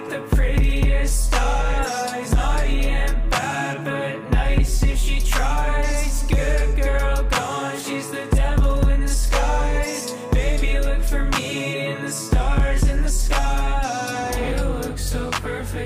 the prettiest style.